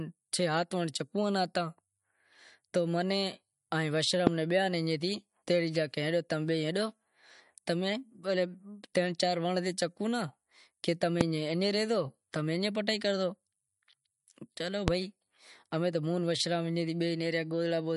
اوں ناں وشرام بئی نیہریا